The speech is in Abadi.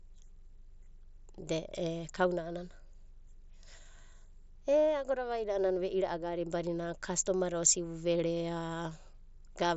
Be kauna a'anana. Ea agoda vaida a'ana ve'ira'a gadi badina kastoma da osi vuverea